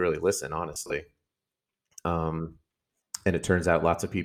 really listen, honestly. Um, and it turns out lots of people